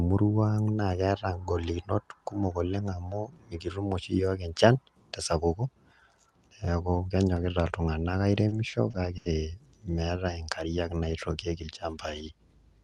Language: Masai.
temurua ang' naa keeta ngolikinot kumok oleng' amu mikitum oshi iyiook enchan tesapuko neeku kenyokita iltung'anak airemisho kake meetai nkariak naitookieki ilchambai.